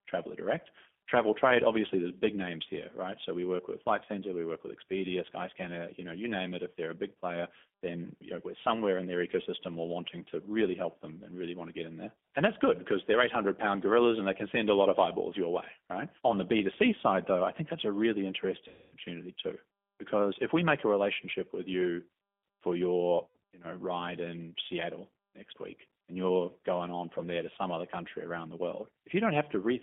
traveler direct travel trade. Obviously, there's big names here, right? So we work with Flight Centre, we work with Expedia, Skyscanner, you know, you name it. If they're a big player, then you know, we're somewhere in their ecosystem or wanting to really help them and really want to get in there. And that's good because they're 800 pound gorillas and they can send a lot of eyeballs your way, right? On the B2C side, though, I think that's a really interesting opportunity too. Because if we make a relationship with you for your, you know, ride in Seattle next week, and you're going on from there to some other country around the world. If you don't have to